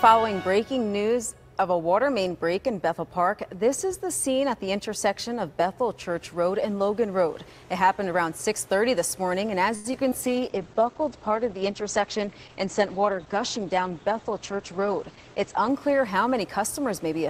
following breaking news of a water main break in Bethel Park. This is the scene at the intersection of Bethel Church Road and Logan Road. It happened around 6:30 this morning and as you can see, it buckled part of the intersection and sent water gushing down Bethel Church Road. It's unclear how many customers may be